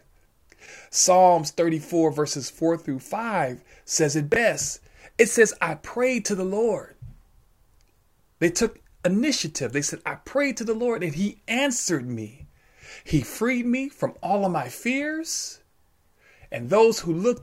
Psalms 34, verses 4 through 5 says it best. It says, I prayed to the Lord. They took initiative. They said, I prayed to the Lord and he answered me. He freed me from all of my fears. And those who looked